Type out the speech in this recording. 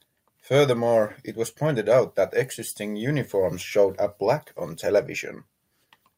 Furthermore, it was pointed out that the existing uniforms showed up black on television.